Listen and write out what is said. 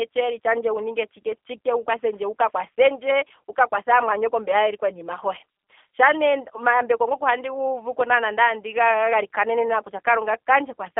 tsheeli tshandje wuninge tshike tshike wu kwathendje wuka kwathe aamwanyoko mbeya yeli konima hohe, sha ne omayambeko ngoka ohandi guuvuko lela nawa ndee tandi ga galikanene nawa kutya kalunga kandje kwathandje